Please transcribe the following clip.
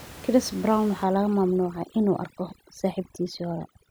Chris Brown waxaa laga mamnuucay 'inuu arko' saaxiibtiisii ​​hore